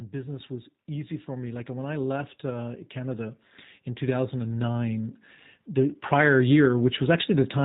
business was easy for me. Like when I left uh, Canada in 2009, the prior year, which was actually the time